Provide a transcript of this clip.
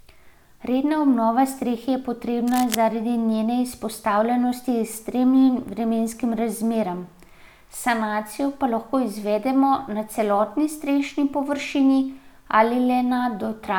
Redna obnova strehe je potrebna zaradi njene izpostavljenosti ekstremnim vremenskim razmeram, sanacijo pa lahko izvedemo na celotni strešni površini ali le na